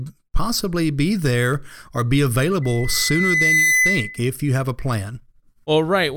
possibly be there or be available sooner than you think if you have a plan. Well, right